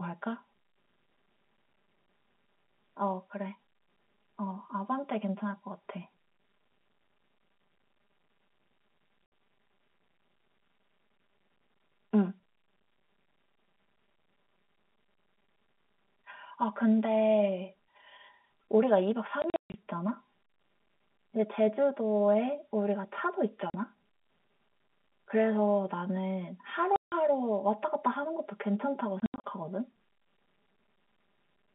갈까? 어, 그래. 어, 아반떼 괜찮을 것 같아. 응. 아, 근데 우리가 2박 3일을 있잖아? 근데 제주도에 우리가 차도 있잖아? 그래서 나는 하루하루 왔다 갔다 하는 것도 괜찮다고 생각하거든?